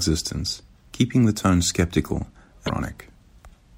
non-existence, keeping the tone sceptical ironic.